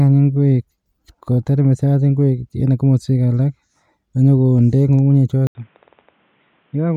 ing'wek ,ketermesat ing'wek en komoswek alak, konyokonnde ngungunyekchoton.ye